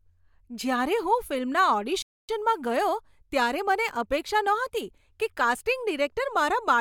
જ્યારે હું ફિલ્મના ઓડિશનમાં ગયો ત્યારે મને અપેક્ષા નહોતી કે કાસ્ટિંગ ડિરેક્ટર મારા